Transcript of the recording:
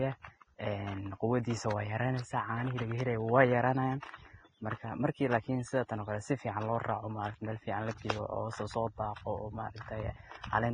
quwadiisa waay yaraneysa, caanihi laga helaaye weey yaranayaan, marki lakin si fican loo raaco, meel fican lageeyo oo uu soo daaqo, oo uu caleenta